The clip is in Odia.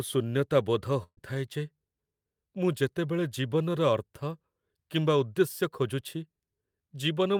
ଶୂନ୍ୟତାବୋଧ ହୋଇଥାଏ ଯେ ମୁଁ ଯେତେବେଳେ ଜୀବନର ଅର୍ଥ କିମ୍ବା ଉଦ୍ଦେଶ୍ୟ ଖୋଜୁଛି, ଜୀବନ